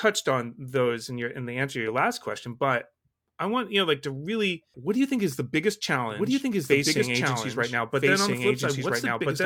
touched on those in your in the answer to your last question but I want, you know, like to really, what do you think is the biggest challenge facing agencies right now? But then on the flip side, what's the biggest